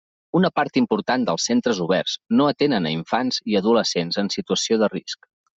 Una part important dels centres oberts no atenen a infants i adolescents en situació de risc.